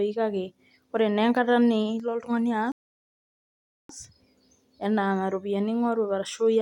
kake ore naa enkata nilo oltungani aas pee kilaliki anaa ropiyiani ingoru